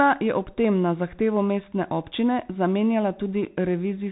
je ob tem na zahtevo mestne občine zamenjala tudi revizijsko